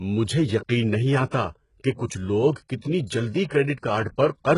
مجھے یقین نہیں آتا کہ کچھ لوگ کتنی جلدی کریڈٹ کارڈ پر قرض